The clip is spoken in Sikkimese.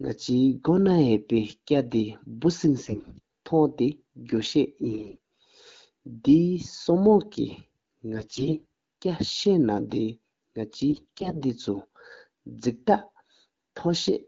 དེ་ཀེ་གོ་ཧེ་ཀ་མ་ཤ་ན་དེ་ནག་ཆེ་གོ་ན་ཧ་ཕེ་ཀ་དེ་བུ་སིང་སིང་ཐན་དེ་དགུ་ཤ་ཨིན། དེ་སོ་མོ་ཀེ་ནག་ཆེ་ཀ་ཤ་ན་དེ་ནག་ཆེ་ཀ་དེ་ཆུ་གཅིག་ཐང་ཏ་ཐོང་ཤ་ཧ་པོ་ཨིན།